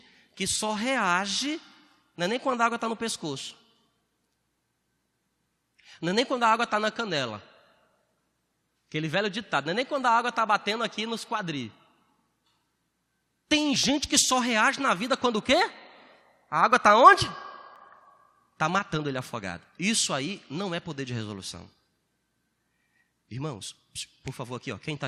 que só reage, não é nem quando a água está no pescoço. Não é nem quando a água está na canela. Aquele velho ditado, não é nem quando a água está batendo aqui nos quadris. Tem gente que só reage na vida quando o quê? A água está onde? Está matando ele afogado. Isso aí não é poder de resolução. Irmãos, por favor, aqui, ó, quem está